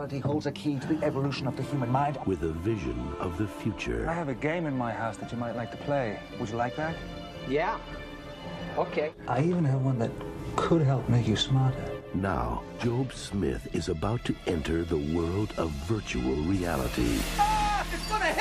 holds a key to the evolution of the human mind. With a vision of the future. I have a game in my house that you might like to play. Would you like that? Yeah. Okay. I even have one that could help make you smarter. Now, Jobe Smith is about to enter the world of virtual reality. Ah, it's gonna hit